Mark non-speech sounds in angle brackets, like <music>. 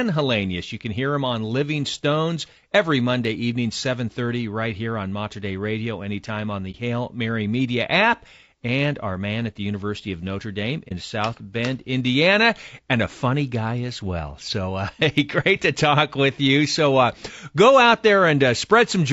Hallenius. You can hear him on Living Stones every Monday evening, 7.30, right here on Mater Dei Radio, anytime on the Hail Mary Media app, and our man at the University of Notre Dame in South Bend, Indiana, and a funny guy as well. So, uh, <laughs> hey, great to talk with you. So, uh, go out there and uh, spread some